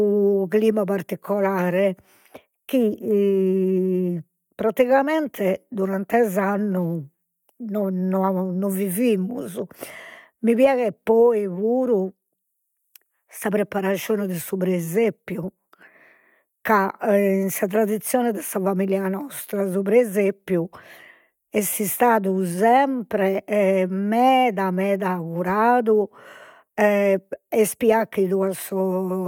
custu clima particulare chi praticamente durante s'annu non vivimus, mi piaghet poi puru sa preparascione de su presepiu ca in sa tradissione de sa familia nostra su presepiu est istadu sempre e meda meda curadu est piachidu a sos